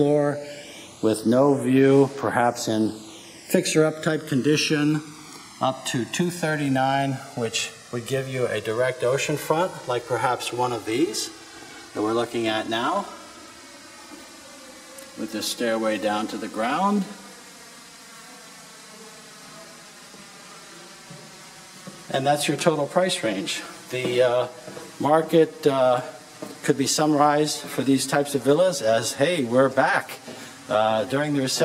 floor with no view, perhaps in fixer-up type condition, up to 239, which would give you a direct ocean front, like perhaps one of these that we're looking at now, with this stairway down to the ground. And that's your total price range. The uh, market uh, could be summarized for these types of villas as, hey, we're back. Uh, during the